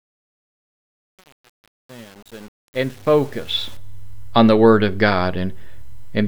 repent of your sins and, and focus on the Word of God and, and